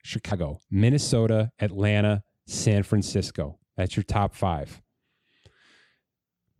Chicago, Minnesota, Atlanta, San Francisco. That's your top five.